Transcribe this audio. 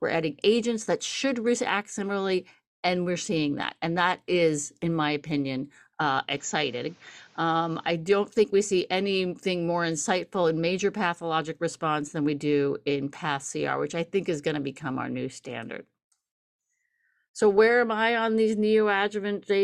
we're adding agents that should react similarly, and we're seeing that. And that is, in my opinion, uh, excited. Um, I don't think we see anything more insightful in major pathologic response than we do in PATH-CR, which I think is going to become our new standard. So where am I on these neoadjuvant days?